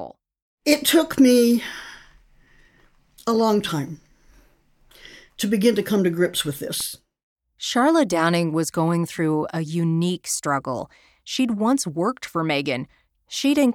It took me a long time to begin to come to grips with this. Charlotte Downing was going through a unique struggle. She'd once worked for Megan. She'd